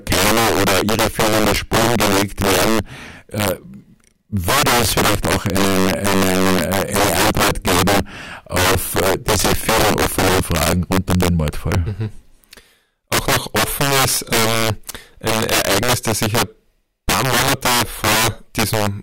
keine oder irreführende Spuren gelegt werden, äh, würde es vielleicht auch einen, einen, eine Antwort geben auf diese vielen offenen Fragen rund um den Mordfall. Mhm auch noch offen ist, ähm, ein Ereignis, das ich ja paar Monate vor diesem